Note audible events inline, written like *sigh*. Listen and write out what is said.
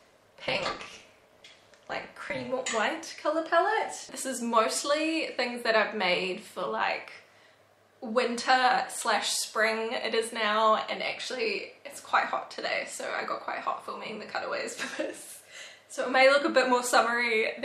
pink like cream white color palette. This is mostly things that I've made for like winter slash spring it is now and actually it's quite hot today so I got quite hot filming the cutaways *laughs* for this. So it may look a bit more summery